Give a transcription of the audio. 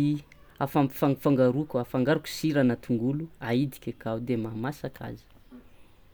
afampifangaroko afangaroko sira na tongolo aidiky akao de mahamasaka azy.